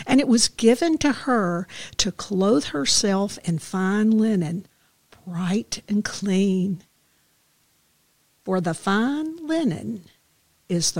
And it was given to her to clothe herself in fine linen, bright and clean. For the fine linen is the